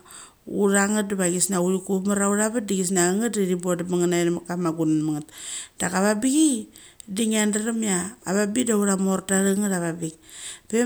urang nget deva ches nge chia lire chumar auram ma vath de ches ngia chang ngth deri bodem nget ngnev nevat dama gunngn mong nget. Da cha vabi chei de ngaderem chia avabik ura motha aranget avang bik.